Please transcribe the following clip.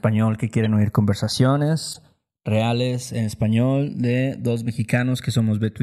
español que quieren oír conversaciones reales en español de dos mexicanos que somos Beto